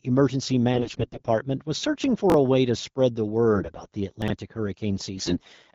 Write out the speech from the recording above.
Emergency Management Department was searching for a way to spread the word about the Atlantic hurricane season